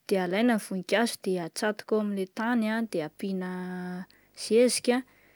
de alaina ny voninkazo de atsatoka eo amin'ilay tany ah de ampiana zezika